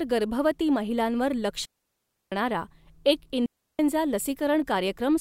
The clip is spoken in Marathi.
गर्भवती महिलांवर लक्ष करणारा एक इन्फ्लुएंझा लसीकरण कार्यक्रम